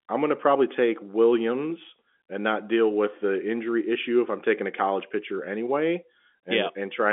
I'm going to probably take Williams and not deal with the injury issue if I'm taking a college pitcher anyway and, yeah. and trying